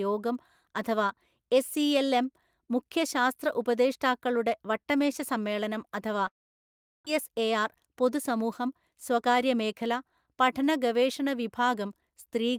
യോഗം അഥവാ എസ്ഇഎൽഎം, മുഖ്യ ശാസ്ത്ര ഉപദേഷ്ടാക്കളുടെ വട്ടമേശസമ്മേളനം അഥവാ സിഎസ്എആർ പൊതുസമൂഹം, സ്വകാര്യ മേഖല, പഠന ഗവേഷണ വിഭാഗം, സ്ത്രീകൾ,